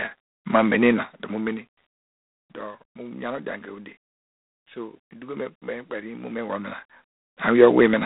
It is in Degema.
mam mene ina dor mo mene dor mu yan odianke ude so nu duko me kperi imo me wol onu ohur na awiye owin mina,